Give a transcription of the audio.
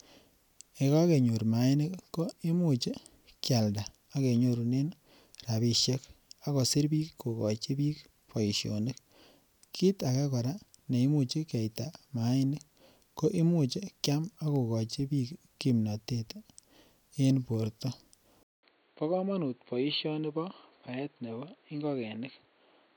Ye kakenyor maanik ko imuch kialda ak kenyorunen rapisiek ak kosir biik kokochi biik boisionik. Kit age kora neimuch keita maanik ko imuch kyam ak kokochi biik kimnatet en borto. Bo kamanut boisioni bo baet nebo ingogenik